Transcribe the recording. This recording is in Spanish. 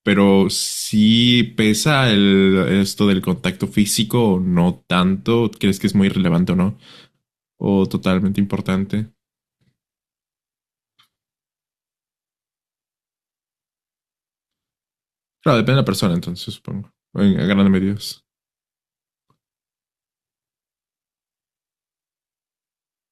Pero sí pesa el, esto del contacto físico o no tanto. ¿Crees que es muy relevante o no? O totalmente importante. Claro, depende de la persona, entonces, supongo. En, en grandes medidas.